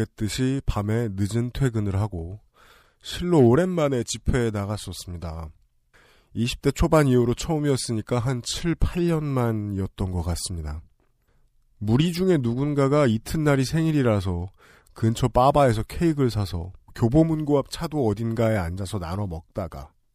그랬듯이 밤에 늦은 퇴근을 하고 실로 오랜만에 집회에 나갔었습니다. 20대 초반 이후로 처음이었으니까 한 7, 8년만이었던 것 같습니다. 무리 중에 누군가가 이튿날이 생일이라서 근처 바바에서 케이크를 사서 교보문고 앞 차도 어딘가에 앉아서 나눠 먹다가